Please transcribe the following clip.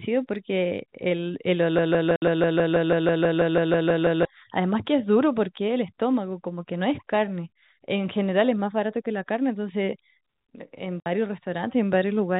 porque el, el olor Además que es duro porque el estómago, como que no es carne. En general es más barato que la carne, entonces en varios restaurantes, en varios lugares